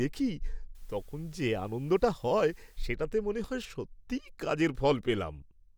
দেখি তখন যে আনন্দটা হয় সেটাতে মনে হয় সত্যিই কাজের ফল পেলাম।